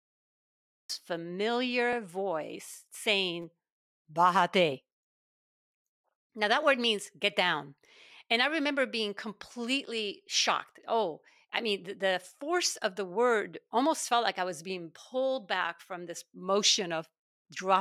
almost familiar voice saying, "bahate." Now, that word means get down. And I remember being completely shocked. Oh, I mean, the, the, force of the word almost felt like I was being pulled back from this motion of dropping